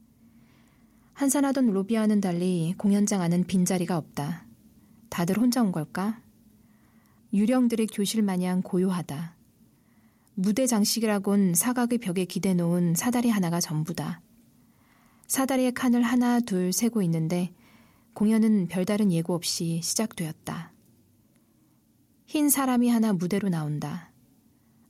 한산하던 로비와는 달리 공연장 안은 빈자리가 없다. 다들 혼자 온 걸까? 유령들의 교실 마냥 고요하다. 무대 장식이라곤 사각의 벽에 기대놓은 사다리 하나가 전부다. 사다리의 칸을 하나, 둘 세고 있는데 공연은 별다른 예고 없이 시작되었다. 흰 사람이 하나 무대로 나온다.